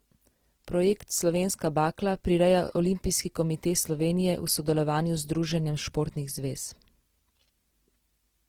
Projekt Slovenska bakla prireja Olimpijski komite Slovenije v sodelovanju z Združenjem športnih zvez.